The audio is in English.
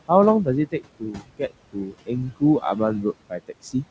how long does it take to get to Engku Aman Road by taxi